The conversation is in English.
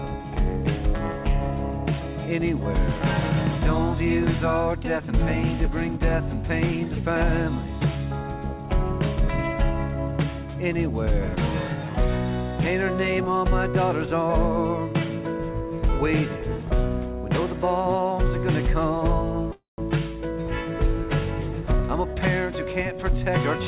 anywhere. Don't use our death and pain to bring death and pain to families anywhere. Paint her name on my daughter's arm. Waiting, we know the ball can't protect our